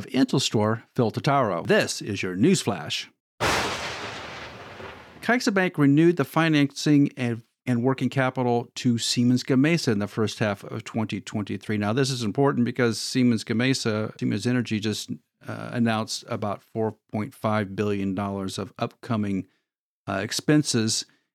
IntelStor, Phil Totaro. this is your newsflash. Bank renewed the financing and, and working capital to Siemens Gamesa in the first half of 2023. Now, this is important because Siemens Gamesa Siemens Energy just uh, announced about $4.5 billion of upcoming uh, expenses